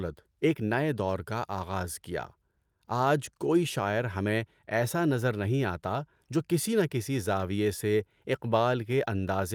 ایک نئے دور کا آغاز کیا۔ آج کوئی شاعر ہمیں ایسا نہیں نظر آتا جو کسی نہ کسی زاویے سے اقبال کے اندازِ